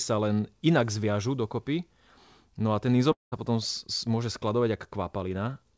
sa len inak zviažú dokopy, no a ten izomer potom s- s- môže skladovať ako kvapalina